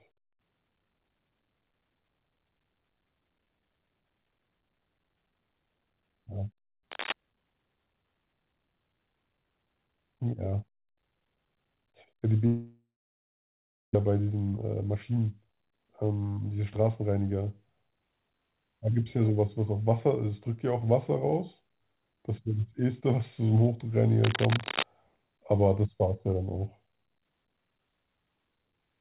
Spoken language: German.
ja. Ja, Ja, die bei diesen äh, Maschinen, ähm, diese Straßenreiniger. Da gibt es ja sowas, was auf Wasser, also es drückt ja auch Wasser raus. Das ist das Erste, was zu so einem Hochdruckreiniger kommt. Aber das war es ja dann auch.